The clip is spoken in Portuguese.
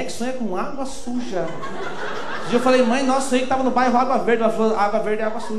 é que sonha com água suja? Esse dia eu falei, mãe, nossa, aí que tava no bairro Água Verde. Ela falou, água verde é água suja,